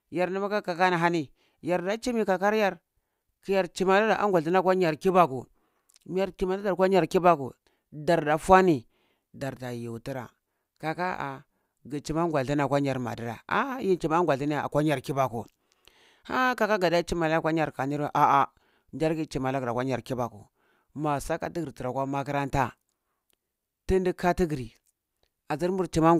yar nimaka kakar na ahani yarda chimi kakaryar kayar chimar angwadur ninam kwa nyar kibaku yar kimarda kwa yar labaku darda fuani darte yu tira kaka ah gi chima gwalda akwa nya madirəi ah yi chima gwaldini akwa nyar kibaku ah kaka gida chima laya akwa yar kanuri wəi, ah ah gyar kiyi chima lagir akwa yar kibaku ma saka tig tra kwa makaranta tindi ka tigri azir mu chima